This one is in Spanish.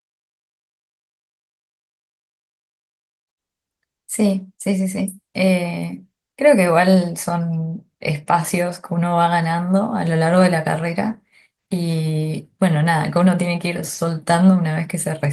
Sí, sí, sí, sí. Eh, creo que igual son espacios que uno va ganando a lo largo de la carrera y bueno, nada, que uno tiene que ir soltando una vez que se